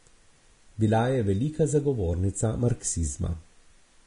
Bila je velika zagovornica marksizma.